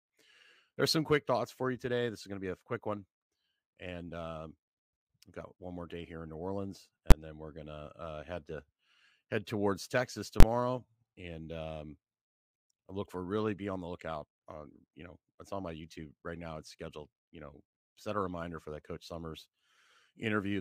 there's some quick thoughts for you today this is going to be a quick one and um, we've got one more day here in new orleans and then we're going to uh, head to head towards texas tomorrow and um, look for really be on the lookout on you know it's on my youtube right now it's scheduled you know set a reminder for that coach summers interview.